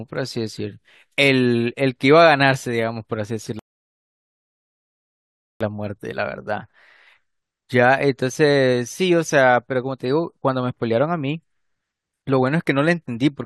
por así decir? El, el que iba a ganarse, digamos, por así decir, la muerte, la verdad. Ya, entonces, sí, o sea, pero como te digo, cuando me spoilearon a mí. Lo bueno es que no la entendí porque